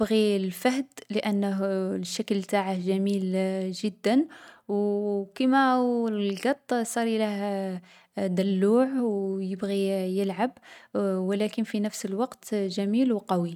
نبغي الفهد لأن الشكل نتاعه بزاف شباب،، صاريله كيما القط، جاي دلّوع و يبغي يلعب و لكن في نفس الوقت شباب و قوي.